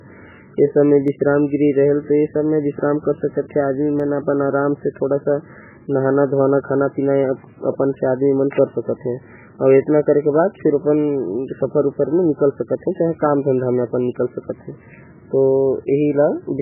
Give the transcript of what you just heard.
स्टेण्ड में। विश्राम गृह होते वही आदमी मन आराम करथे, नहाथे धोथे खा थे